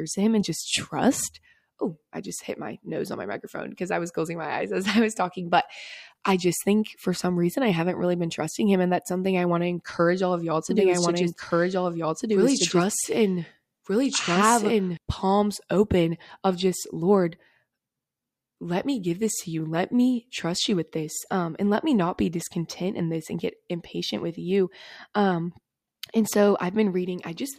to Him and just trust. Oh, I just hit my nose on my microphone because I was closing my eyes as I was talking. But I just think for some reason I haven't really been trusting Him. And that's something I want to encourage all of y'all to do is to just really trust and have palms open of just, Lord, let me give this to you. Let me trust you with this. Um, and let me not be discontent in this and get impatient with you. Um, and so I've been reading, I just